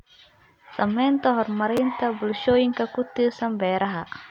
Saamaynta horumarinta bulshooyinka ku tiirsan beeraha.